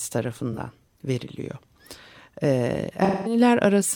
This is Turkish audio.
tarafından veriliyor. Ee, Ermeniler